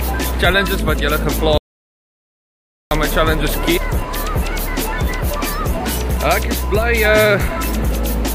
Challenges wat jy gele geplaas gaan my challenges keep. ik ben blij